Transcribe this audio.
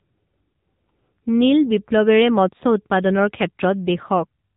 নীল বিপ্লৱেৰে মৎস্য উৎপাদনৰ ক্ষেত্ৰত দেশক